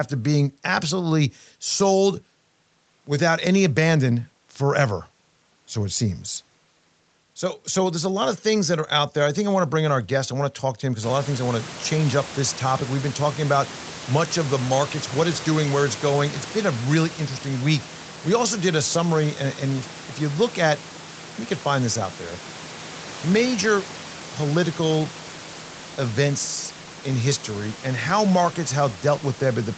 after being absolutely sold without any abandon forever. So it seems. So, so there's a lot of things that are out there. I think I want to bring in our guest. I want to talk to him because a lot of things I want to change up this topic. We've been talking about much of the markets, what it's doing, where it's going. It's been a really interesting week. We also did a summary, and, and if, if you look at, you can find this out there, major political events in history and how markets have dealt with them in the